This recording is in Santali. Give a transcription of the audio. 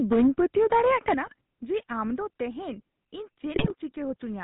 ᱵᱟᱹᱧ ᱯᱟᱹᱛᱭᱟᱹᱣ ᱫᱟᱲᱮᱭᱟᱜ ᱠᱟᱱᱟ ᱡᱮ ᱟᱢ ᱫᱚ ᱛᱮᱦᱮᱧ ᱤᱧ ᱪᱮᱫ ᱮᱢ ᱪᱤᱠᱟᱹ ᱦᱚᱪᱚᱧᱟ